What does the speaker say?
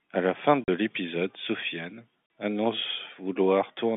A la fin de l'épisode, Sofiane annonce vouloir